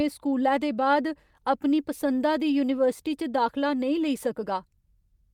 में स्कूलै दे बाद अपनी पसंदा दी यूनीवर्सिटी च दाखला नेईं लेई सकगा।